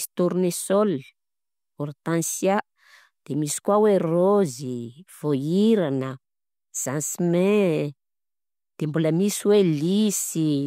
tournesol, hortencia, de misy koà hoe raozy, voirana, zasmin, de mbola misy hoe lisy,